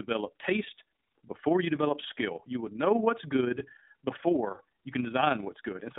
develop taste before you develop skill. You would know what's good before you can design what's good. And so